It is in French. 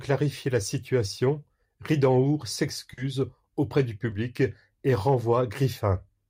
clarifier la situation, Ridenhour s'excuse auprès du public et renvoie Griffin.